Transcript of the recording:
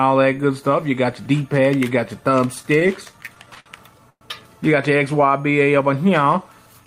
all that good stuff. You got your D-pad, you got your thumbsticks. You got your XYBA over here.